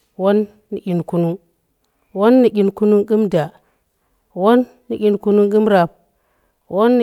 won nu dyi rap kunung. won nu dyi rap kunung qum da. won nu dyi rap kunung qum rap. won nu